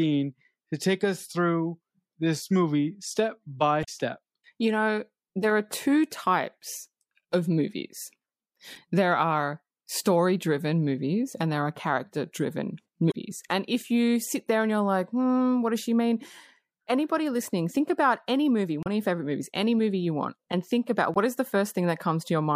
Dean to take us through this movie step by step. You know, there are two types of movies there are story driven movies and there are character driven movies. And if you sit there and you're like, hmm, what does she mean? Anybody listening, think about any movie, one of your favorite movies, any movie you want, and think about what is the first thing that comes to your